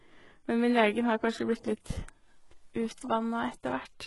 Men min egen har kanskje blitt litt utvanna etter hvert.